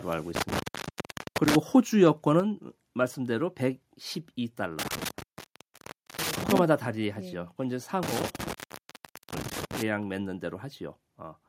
알고 호주 여권은 말씀대로 112달러. 국가마다 다르하지 네. 예. 그건 이제 상호 계약 맺는 대로 하지요. 어.